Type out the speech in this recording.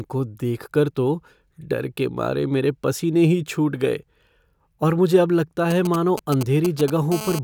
को देख कर तो डर के मारे मेरे पसीने ही छूट गए और मुझे अब लगता है मानो अंधेरी जगहों पर